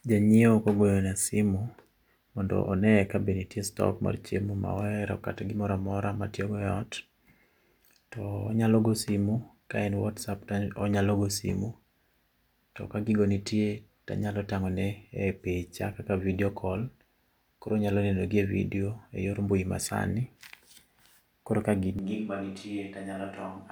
Ja nyiewo kogoyo na simu mondo oneye kabe nitie stock mar chiemo ma ohero kata gimoro amora ma atiyo go eot. To onyalo goyo simo, ka en whatsapp to onyalo goyo simu. To ka gigo nitie to anyalo tang'o ne e picha kaka video call. Koro onyalo nenogi e video eyor mbui ma sani. Koro ka gin gik mantie to anyalo tong'